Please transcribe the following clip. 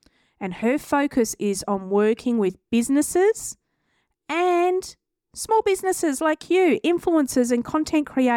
and her focus is on working with businesses and small businesses like you, influencers and content creators